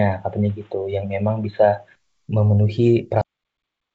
katanya gitu yang memang bisa memenuhi peraturan